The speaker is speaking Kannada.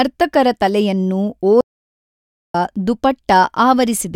ನರ್ತಕರ ತಲೆಯನ್ನು ದುಪಟ್ಟಾ ಆವರಿಸಿದೆ.